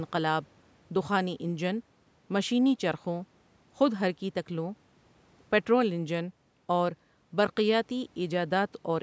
انقلاب، دخانی انجن، مشینی چرخوں، خود حرکی تکلوں، پٹرول انجن اور برقیاتی ایجادات اور